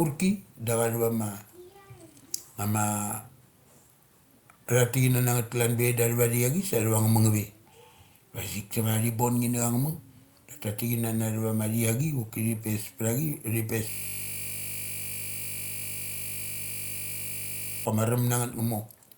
aurki da athavama ama tha tik kana na ngeth kalan biavik sa athava nga mung nga ve. Sikia thi bon nge na nga mung tha thik kan thuva thchai doki tha pes pthachi, thi pes kama ram nangeth nga mor